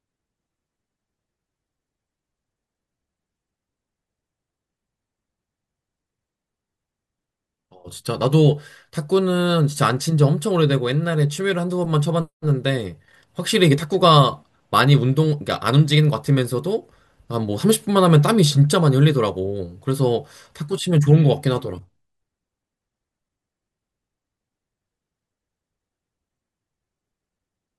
어, 진짜. 나도 탁구는 진짜 안 친지 엄청 오래되고 옛날에 취미로 한두 번만 쳐봤는데 확실히 이게 탁구가 많이 운동, 그러니까 안 움직이는 것 같으면서도 한 뭐 30분만 하면 땀이 진짜 많이 흘리더라고. 그래서 탁구 치면 좋은 것 같긴 하더라.